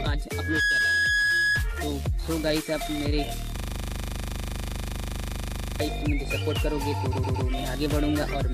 आज अपलोड कर रहा हूँ तो सो गाइस आप मेरे गाइस तुम मुझे सपोर्ट करोगे तो मैं आगे बढ़ूँगा और